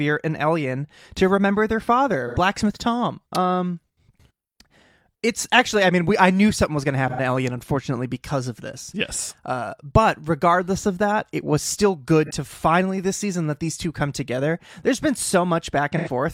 and Elyan to remember their father, Blacksmith Tom. Um, it's actually, I mean, we I knew something was going to happen to Elyan, unfortunately, because of this. Yes. Uh, but regardless of that, it was still good to finally this season that these two come together. There's been so much back forth,